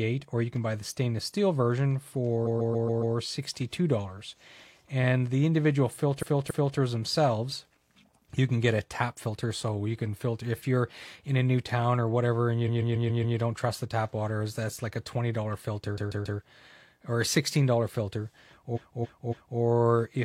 or you can buy the stainless steel version for $62. And the individual filters themselves, you can get a tap filter so you can filter if you're in a new town or whatever and you don't trust the tap water, that's like a $20 filter or a $16 filter or